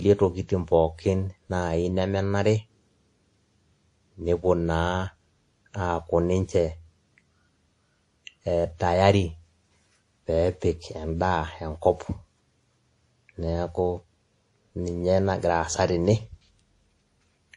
tokitin pookin nai nemenare nepuo naa ninche aku tayari pepik endaa enkop, neaku ninye ena nagira aasa tene,